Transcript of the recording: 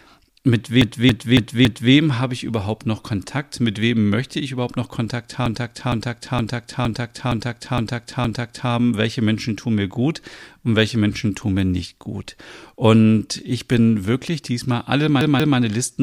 mit wem habe ich überhaupt noch Kontakt, mit wem möchte ich überhaupt noch Kontakt haben, welche Menschen tun mir gut und welche Menschen tun mir nicht gut. Und ich bin wirklich diesmal alle meine Listen